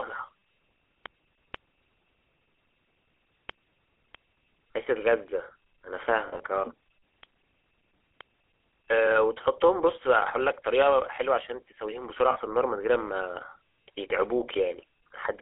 وتروح حتة غزة أنا فاهمك أه آه، وتحطهم بص بقى هقول لك طريقة حلوة عشان تسويهم بسرعة في النار من غير ما يتعبوك يعني